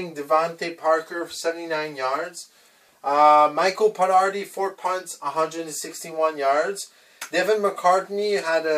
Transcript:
DeVante Parker, 79 yards. Uh, Michael Palardy, four punts, 161 yards. Devin McCartney had